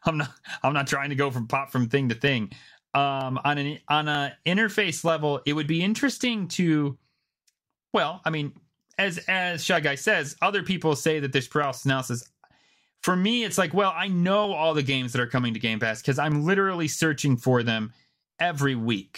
I'm not I'm not trying to go from pop from thing to thing. Um, on an on a interface level, it would be interesting to, well, I mean, as as Shy Guy says, other people say that there's paralysis analysis. For me, it's like, well, I know all the games that are coming to Game Pass because I'm literally searching for them every week.